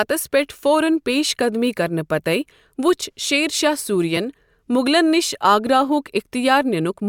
پیٹھ فوراًپیشقدمی کرنہٕ پتے وچھ شیر شاہ سوٗری ین مۄغلن نِش آگراہک اِختیار نیک